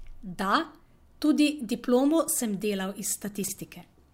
Da, tudi diplomo sem delal iz statistike.